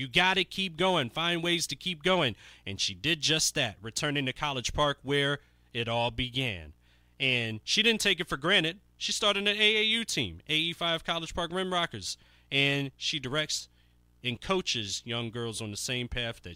got to keep going, find ways to keep going. And she did just that, returning to College Park where it all began. And she didn't take it for granted. She started an AAU team, AE5 College Park Rim Rockers and she directs and coaches young girls on the same path that